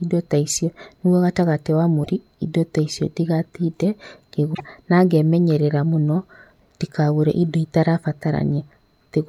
indo ta icio nĩguo gatagatĩ wa mweri indo ta icio ndĩgatinde ngĩgũra. Na ngemenyerera mũno ndikagũre indo itarabatarania